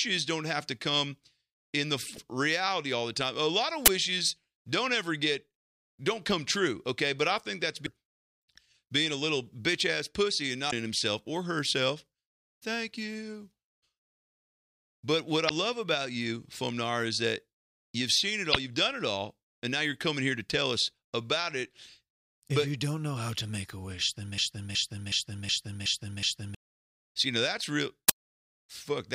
don't have to come in the form reality all the time. A lot of wishes don't ever get don't come true, okay? But I think that's being a little bitch ass pussy and not in himself or herself Thank you. But what love about you, Fomnar, is that you've seen it you've done it all, and now you're coming here to tell us about it. If but, you don't know how to make a wish, then maybe See, you know, that's real. Fuck,